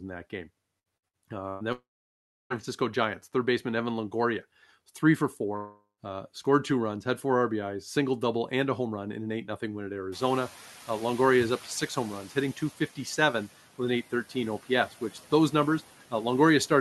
in that game. Uh, then Francisco Giants. Third baseman Evan Longoria, three for four, uh, scored two runs, had four RBIs, single, double, and a home run in an 8 0 win at Arizona. Uh, Longoria is up to six home runs, hitting 257 with an 813 OPS, which those numbers, uh, Longoria started